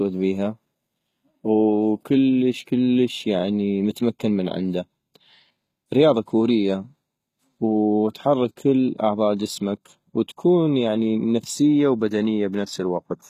اسود بيها وكلش كلش يعني متمكن من عندا - رياضة كورية ، وتحرك كل أعضاء جسمك - وتكون نفسية وبدنية بنفس الوقت